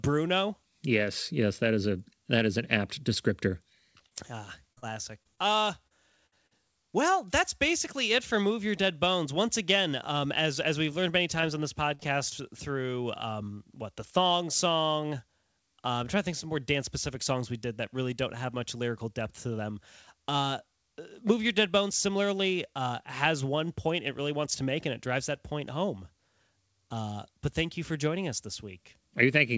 Bruno. Yes, yes, that is a that is an apt descriptor. Ah, classic. Uh well, that's basically it for Move Your Dead Bones. Once again, um, as as we've learned many times on this podcast through um, what the thong song. Uh, I'm trying to think some more dance specific songs we did that really don't have much lyrical depth to them. Uh, uh, move Your Dead Bones similarly uh, has one point it really wants to make, and it drives that point home. Uh, but thank you for joining us this week. Are you thanking